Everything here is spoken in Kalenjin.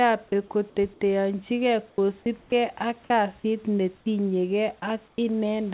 koteteanchige kosup gee ak kesit netinye ge akinendet